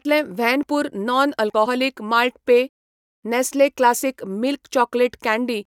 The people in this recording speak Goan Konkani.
व्हॅन पूर नॉन अल्कोहोलिक माल्ट पेय, Nestle classic milk chocolate candy